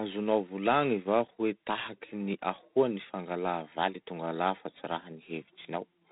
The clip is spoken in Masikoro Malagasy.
Azonao volagny va hoe tahaky gny ahoa gny fangalà valy tonga lafatsy raha gny hevitsinao?